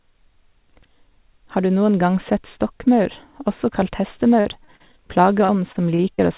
Har du noen gang sett stokkmaur , også kalt hestemaur, plageånden som liker å